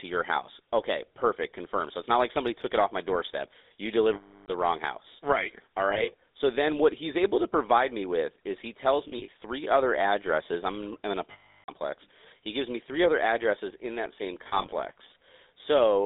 to your house. Okay, perfect, confirm. So it's not like somebody took it off my doorstep. You delivered the wrong house. Right. All right. So then what he's able to provide me with is he tells me three other addresses. I'm in an apartment complex. He gives me three other addresses in that same complex. So